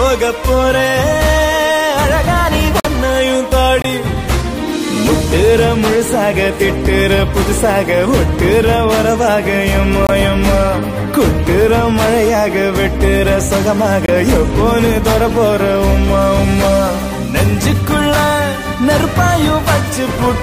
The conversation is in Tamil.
போக போற அழகானி நீ பொண்ணையும் தாடி முட்டுற முழுசாக திட்டுற புதுசாக ஒட்டுற வரவாக எம்மா எம்மா குட்டுற மழையாக வெட்டுற சுகமாக எப்போனு தொர போற உம்மா உம்மா நெஞ்சுக்குள்ள நெருப்பாயும் வச்சு புட்ட